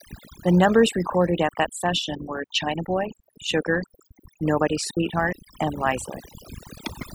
The numbers recorded at that session were "China Boy", "Sugar", "Nobody's Sweetheart", and "Liza".